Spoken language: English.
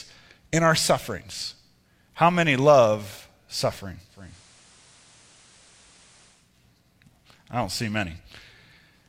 in our sufferings. How many love suffering? I don't see many.